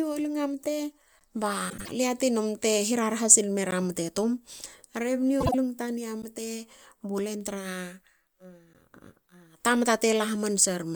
wolung a mte ba le yatinum te hiraraha silera mte tum. A rebni wolung tani a mte bu len tra tamta te la hamansa rme.